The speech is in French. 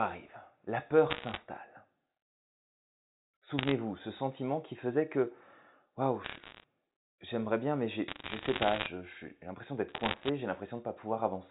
arrive, la peur s'installe. Souvenez-vous, ce sentiment qui faisait que, waouh, j'aimerais bien, mais je sais pas, j'ai l'impression d'être coincé, j'ai l'impression de ne pas pouvoir avancer,